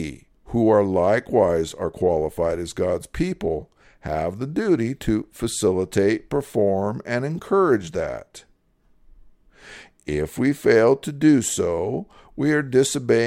who are likewise are qualified as God's people, have the duty to facilitate, perform, and encourage that. If we fail to do so, we are disobeying